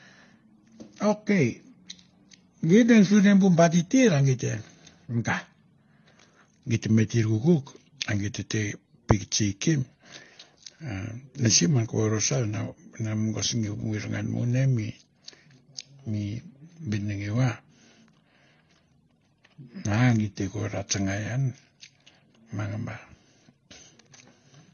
Ok gei deng suri ne bu ba titir a gei te eng, manga geit me tir kokouk a geit tete pektse i kem a nese man kovo rosar na mogosngia moirangan.